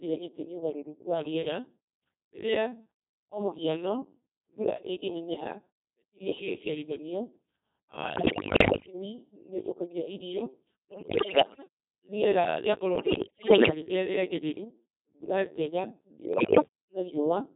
citiganĩte na ũgarũrũku wa rĩera, rĩrĩa kwa mũhiano mbura ĩngĩneneha, irio cigĩciarithanio, na ĩkĩre gĩthimi nĩ ũthũkagia irio, no rĩrĩa rĩera rĩakorwo rĩrĩ rĩega na rĩrĩa rĩagĩrĩru, mbura njega, na riũa,